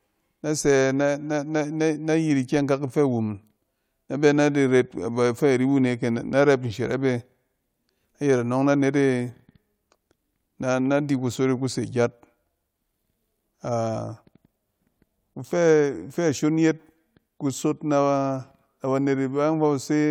nasɛ nɛ-nɛ-nɛ bɛ na di ret bafɛ ri wune nɛ rɛp ishɛrɛp e. Ayɛt anↄng na net e na-na di kusot e ku se gyat ifɛ shon yet, kusot nɛ ba-na banɛt bayↄng fɛ ba se